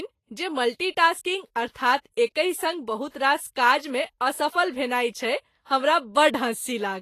जे multitasking अर्थात एकहि सङ्ग बहुत रास काजमे असफल भेनाय छै, हमरा बड्ड हँसी लागल।